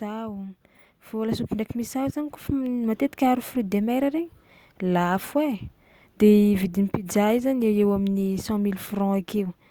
fô lasopy ndraiky misao io zany kaofa m- matetika aharo fruits de mer regny lafo ai de i vidin'ny pizza io zany eo ho eo amin'ny cent mille francs akeo